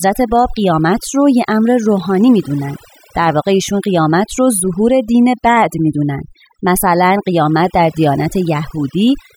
حضرت باب قیامت رو یه امر روحانی میدونن در واقع ایشون قیامت رو ظهور دین بعد میدونن مثلا قیامت در دیانت یهودی